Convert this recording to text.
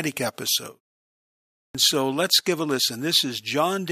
episode. And so let's give a listen. This is John